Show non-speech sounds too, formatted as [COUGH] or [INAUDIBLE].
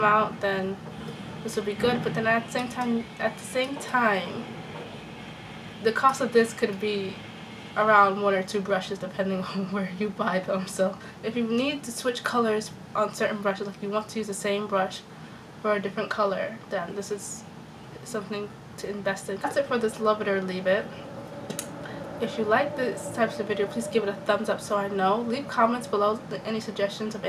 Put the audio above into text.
out then this would be good but then at the same time at the same time the cost of this could be around one or two brushes depending [LAUGHS] on where you buy them so if you need to switch colors on certain brushes like you want to use the same brush for a different color then this is something to invest in that's it for this love it or leave it if you like this types of video, please give it a thumbs up so I know. Leave comments below any suggestions of